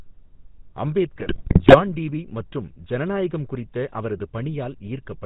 Ambedkar, John Dewey மற்றும் ஜனநாயகம் குறித்த அவரது பணியால் ஈர்க்கப்பட்டார்.